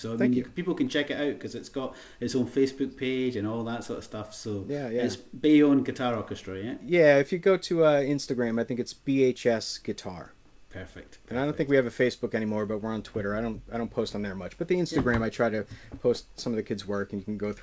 So I Thank mean, you. people can check it out because it's got its own Facebook page and all that sort of stuff. So yeah, yeah. It's Bayonne Guitar Orchestra, yeah. Yeah yeah, if you go to uh, Instagram, I think it's BHS Guitar. Perfect, perfect. And I don't think we have a Facebook anymore, but we're on Twitter. I don't I don't post on there much, but the Instagram yeah. I try to post some of the kids' work, and you can go through